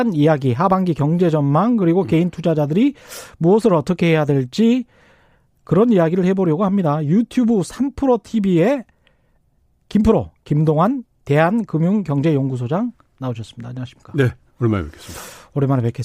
이야기, 하반기 경제 전망 그리고 개인 투자자들이 무엇을 어떻게 해야 될지 그런 이야기를 해보려고 합니다. 유튜브 3프로 TV의 김프로 김동환 대한금융경제연구소장 나오셨습니다. 안녕하십니까? 네, 오랜만에 뵙겠습니다. 오랜만에